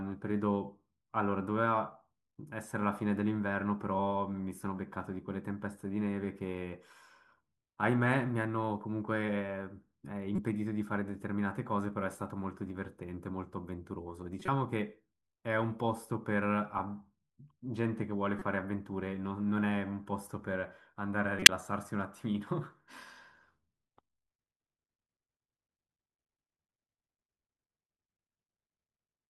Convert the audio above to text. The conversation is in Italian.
nel periodo, allora, doveva essere la fine dell'inverno, però mi sono beccato di quelle tempeste di neve che, ahimè, mi hanno comunque eh, eh, impedito di fare determinate cose, però è stato molto divertente, molto avventuroso. Diciamo che è un posto per a- gente che vuole fare avventure, non non è un posto per andare a rilassarsi un attimino.